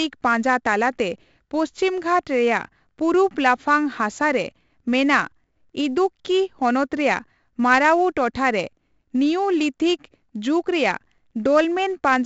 ᱯᱟᱸᱡᱟ ᱛᱟᱞᱟᱛᱮ ᱯᱚᱪᱷᱤᱢᱜᱷᱟᱴ ᱨᱮᱭᱟᱜ ᱯᱩᱨᱩᱵ ᱞᱟᱯᱷᱟᱝ ᱦᱟᱥᱟ ᱨᱮ ᱢᱮᱱᱟᱜ ᱤᱫᱩᱠᱠᱤ ᱦᱚᱱᱚᱛ ᱨᱮᱭᱟᱜ ᱢᱟᱨᱟᱣᱩ ᱴᱚᱴᱷᱟᱨᱮ ᱱᱤᱣᱞᱤᱛᱷᱠ ᱡᱩᱜ ᱨᱮᱭᱟᱜ ᱰᱚᱞᱢᱮᱱ ᱯᱟᱸᱡᱟ